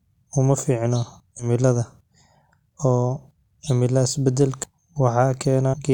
uma fiicno cemilada oo cemilaas beddelka waxaa keena